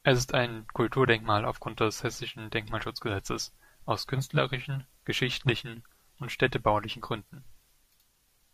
Es ist ein Kulturdenkmal aufgrund des Hessischen Denkmalschutzgesetzes aus künstlerischen, geschichtlichen und städtebaulichen Gründen.